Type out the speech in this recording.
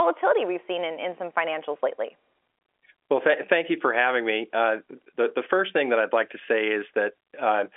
volatility we've seen in, in some financials lately? Well, th- thank you for having me. Uh, the the first thing that I'd like to say is that uh,